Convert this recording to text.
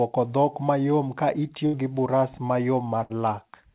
lwoko dhok mayom ka itiyo gi buras mayom mar lak.